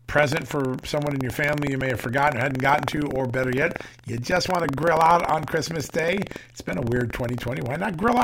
present for someone in your family you may have forgotten or hadn't gotten to, or better yet, you just want to grill out on Christmas Day. It's been a weird 2020. Why not grill out